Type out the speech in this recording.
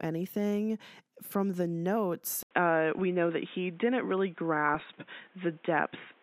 anything, from the notes, uh, we know that he didn't really grasp the depth